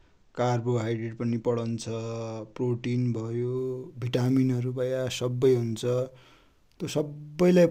कार्बोहाइड्रेट भयो, प्रोटिन भया, भिटामिन हरु भया सबै हुन्छ। त्यो सबै लाइ